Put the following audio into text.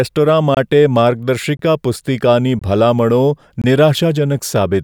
restaurant માટે માર્ગદર્શિકા પુસ્તિકાની ભલામણો નિરાશાજનક સાબિત